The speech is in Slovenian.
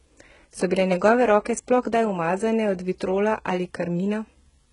So bile njegove roke sploh kdaj umazane od vitriola ali karmina?